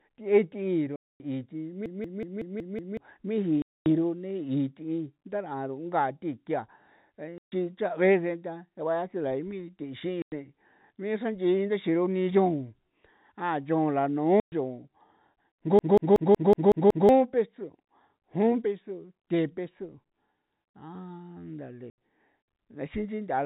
th'ie thii ithi mi'i mi'i rune' ith'i ndar'an thi ruungaa thi kia ixin cha' vece ntha guase la e mi' tii xiseen mi xra nch'i nda xiru ni yo a yo la yaa nuu yo n'on peso, jon peso, the peso andale nthaxii chint'a